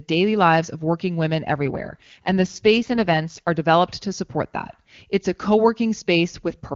daily lives of working women everywhere, and the space and events are developed to support that. It's a co working space with